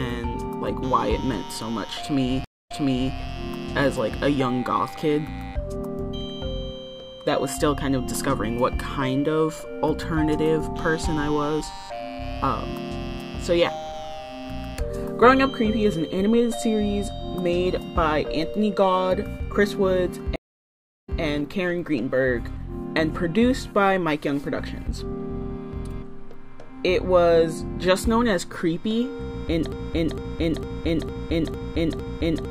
and like why it meant so much to me as like a young goth kid that was still kind of discovering what kind of alternative person I was. Um, so yeah, Growing Up Creepie is an animated series made by Anthony God, Chris Woods, and Karen Greenberg, and produced by Mike Young Productions. It was just known as Creepie in